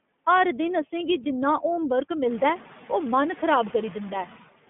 हर दिन असें गी जिन्ना होमवर्क मिलदा ऐ, ओह् मन खराब करी दिंदा ऐ।